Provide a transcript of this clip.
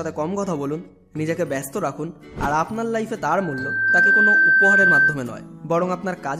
সাথে কম কথা বলুন নিজেকে ব্যস্ত রাখুন আর আপনার লাইফে তার মূল্য তাকে কোনো উপহারের মাধ্যমে নয় বরং আপনার কাজের